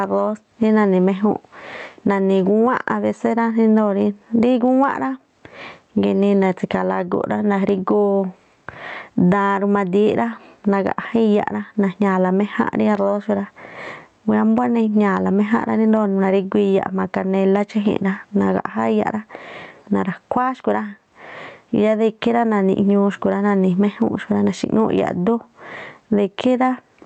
arós, rí na̱ni̱ méjúnꞌ, na̱ni̱ gúwánꞌ abésé ríndoo̱ ri, rí gúwán rá gi̱nii natsi̱kha̱a̱la aguꞌ rá, narijguu daan rumadííꞌ rá, nagaꞌja iyaꞌ rá na̱jña̱a̱la méjánꞌ rí arós rá, wámbóꞌ ne̱jña̱a̱ la méjánꞌ ra, ríndoo̱ narígu iyaꞌ jma̱a kanela chiji̱nꞌ rá, nagaꞌja iyaꞌ rá nara̱khuáá xkhui̱ rá yáá de ikhí nanijñuu xkhui̱ rá nani̱ méjúnꞌ má xkhui̱ rá naxi̱ꞌŋúu̱ꞌ yaꞌdú, de ikhí rá